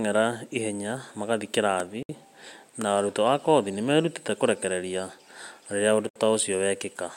na ihenya magĩthiĩ kĩrathi, na arutwo a koci nĩ merutĩte kũrekereria rĩrĩa ũndũ ta ũcio wĩkĩka.